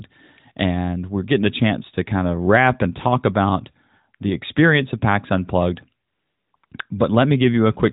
and we're getting a chance to kind of wrap and talk about the experience of PAX Unplugged but let me give you a quick